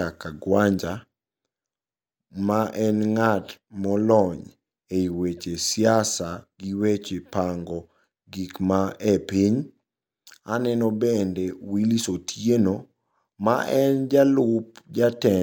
Kagwanja maen ng'at molony e weche siasa gi weche pango gikma e piny. Aneno bende Willis Otieno maen jalup jatend